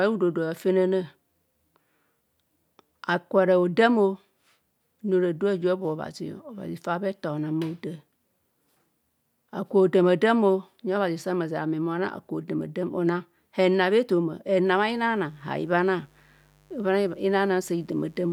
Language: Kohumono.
rudodoa afenana aru ara hao daamo nu radu aajo abhoa obhazi fa bhe thaa honang bho haoda aku odamadamo nyi obhazi sam azdne aro ame ma onang aku odama dam o onang hdnabhe ethom a henabhe a hinaanang habhana nang hinanang sa hidamadam